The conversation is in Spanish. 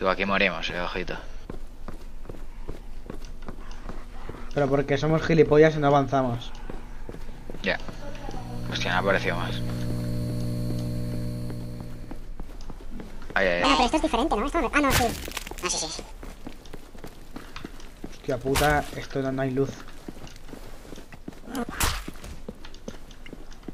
Digo, aquí morimos, eh, ojito. Pero porque somos gilipollas y no avanzamos. Ya. Hostia, pues no ha aparecido más. Ay, ay, ah, no, pero esto es diferente, ¿no? Esto no... Ah, no, sí. Ah, sí, sí, sí puta, esto no, hay luz.